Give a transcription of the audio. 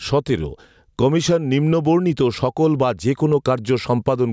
সতেরো। কমিশন নিম্নবর্ণিত সকল বা যে কোন কার্য সম্পাদন